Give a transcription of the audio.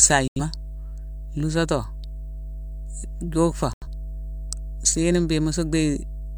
sayima, lhusato, jugh fo; isii yune béghine musu déye